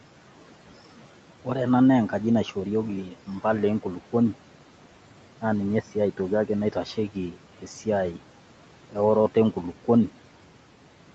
ore ena naa enkaji naishoorieki impala enkulupuoni, naa ninye sii aitoki ake naiashieki esiiai eorota enkulupuoni